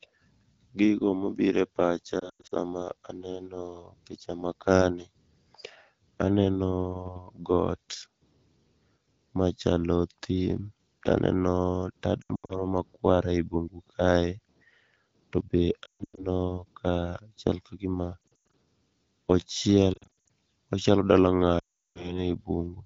Gigo mobiro e pacha sama aneno picha makani, aneno got machalo thim, taneno tado moro makwar ei bungu kae, to be aneno ka chal ka gima ochiel, ochalo dala ng'ato e bungu,